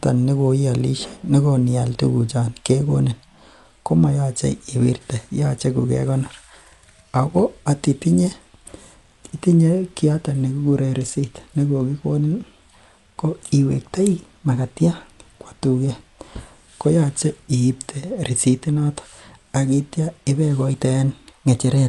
nekon ial tukuchon kekonin komoyoche iwirte yoche kokekonor ak ko kotitinye kiyoton nekikuren risit nekokikonin ko iwektoi makatiat kwoo tuket koyoche iib risit inoton akitio ibekoite en ngecheret